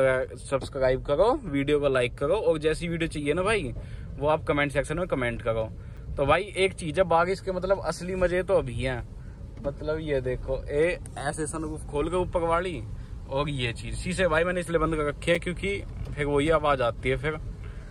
subscribe subscribe करो video को like करो और जैसी वीडियो चाहिए ना भाई वो आप कमेंट सेक्शन में कमेंट करो तो भाई एक चीज है बारिश के मतलब असली मजे तो अभी है मतलब ये देखो ए ऐसे खोल के ऊपर वाली और ये चीज शीशे भाई मैंने इसलिए बंद कर रखे है क्योंकि फिर वही आवाज़ आती है फिर